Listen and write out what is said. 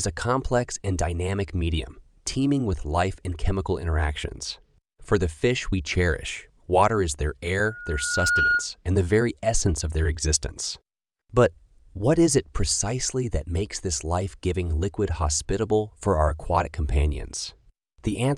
a complex and dynamic medium, teeming with life and chemical interactions. For the fish we cherish, water is their air, their sustenance, and the very essence of their existence. But what is it precisely that makes this life-giving liquid hospitable for our aquatic companions? The answer